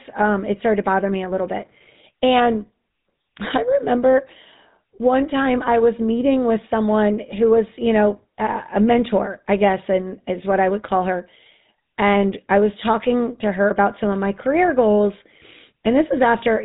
um, it started to bother me a little bit. And I remember one time I was meeting with someone who was, you know, a mentor, I guess, and is what I would call her. And I was talking to her about some of my career goals. And this was after,